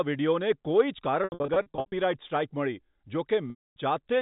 વીડિયોને કોઈ કારણ વગર કૉપિરાઈટ સ્ટ્રાઈક મળી. જોકે જાતે